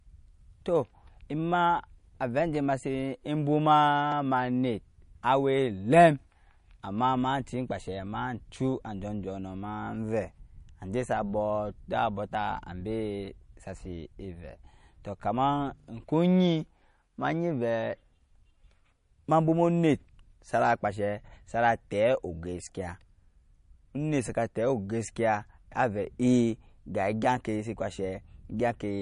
Tɔɔ ɛma avɛ jɛ masi ebwuma ma nɛt awai lem ama ma kpashe ma chu ajɔɔjɔɔ ma vɛi anjɛ sabot jabottɛ ambɛ sasi evɛ tɔɔ kama okun enyi ma enyi uɛi ma bwumuniɛ sara tɛi ogaskiya onɛt saka tɛi ogaskiya ga engyangkɛ sikipashɛ engyagkɛ